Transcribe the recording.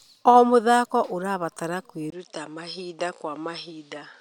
O mũthako ũrabatara kwĩruta mahinda kwa mahinda.